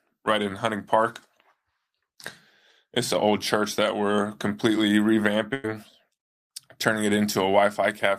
right in Hunting Park. It's an old church that we're completely revamping, turning it into a Wi-Fi